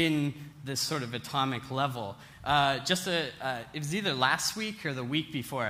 in this sort of atomic level. Uh, just a, uh, it was either last week or the week before,